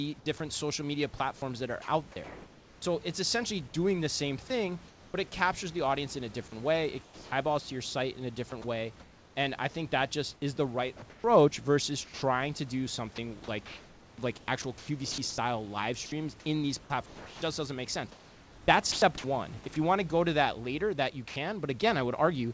the different social media platforms that are out there. So it's essentially doing the same thing, but it captures the audience in a different way. It's the eyeballs to your site in a different way. And I think that just is the right approach versus trying to do something like like actual QVC style live streams in these platforms. It just doesn't make sense that's step one. If you want to go to that later, that you can. But again, I would argue